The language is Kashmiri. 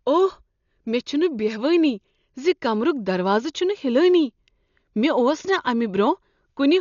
اوہ، مےٚ چھنہٕ بہوانی ز کمرُک دروازٕ چھٖنہٕ ہلانٕے۔ مےٚ اوس نہٕ امہ برٛونٛہہ کنہ